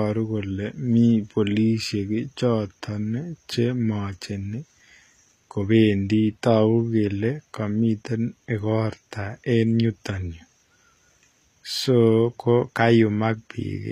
kole miii polisiek chotoon ii che machenii kobendii taguu kele kamiten igortaa en yutoon Yuu [so]kayumaak biik